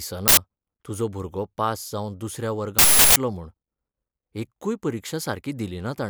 दिसना तुजो भुरगो पास जावन दुसऱ्या वर्गांत वतलो म्हूण. एक्कूय परिक्षा सारकी दिलिना ताणे.